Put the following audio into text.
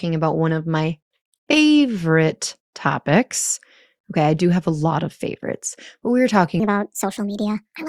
about one of my favorite topics. Okay, I do have a lot of favorites, but we are talking about social media. I